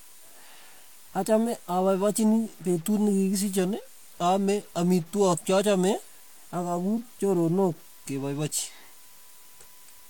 Achame apaipachini petut nekikisichon aame amitwogik chachame akakuur choronok kepaipachi.